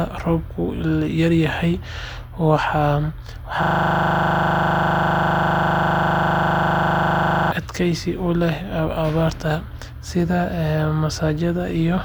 roobku yaryahay, waxaa adkaysi u leh abaarta sida masagada iyo